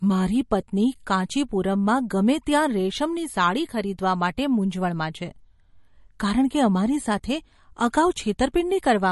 મારી પત્ની કાંચીપુરમમાં ગમે ત્યાં રેશમની સાડી ખરીદવા માટે મૂંઝવણમાં છે કારણ કે અમારી સાથે અગાઉ છેતરપિંડી કરવામાં